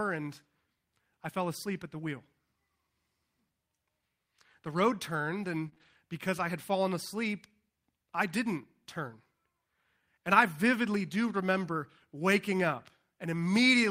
and I fell asleep at the wheel. The road turned, and because I had fallen asleep, I didn't turn. And I vividly do remember waking up and immediately